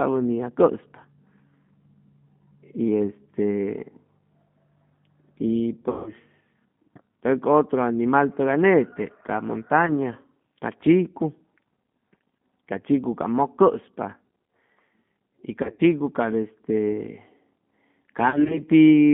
ʉni yag cʉspa y este y pues teg otro animal tʉgay nete ca montaña ca chiku, ca chhiku cap mʉk cʉspa y ca chiku cap este cap ney pi